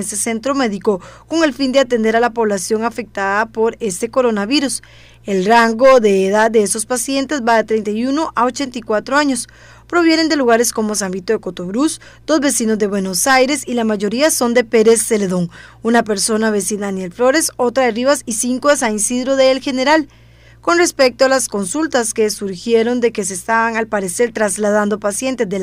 ese centro médico con el fin de atender a la población afectada por este coronavirus. El rango de la edad de esos pacientes va de 31 a 84 años. Provienen de lugares como San Vito de Cotobruz, dos vecinos de Buenos Aires y la mayoría son de Pérez Celedón. Una persona vecina de Daniel Flores, otra de Rivas y cinco a San Isidro de El General. Con respecto a las consultas que surgieron de que se estaban al parecer trasladando pacientes de